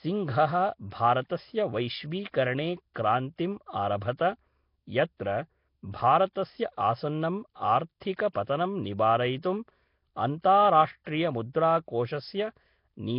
सिंङ्घः भारतस्य वैश्वीकरणे क्रान्तिम् आरभत यत्र भारतस्य आसन्नम् आर्थिकपतनं निवारयितुं अन्ताराष्ट्रियमुद्राकोषस्य